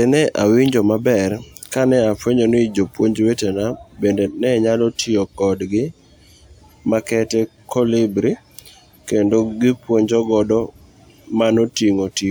ne awinjo maber kane afuenyo ni jopuonj wetena bende ne nyalo tiyo kod gik makete Kolibri kendo gipuonjo godo manoting'o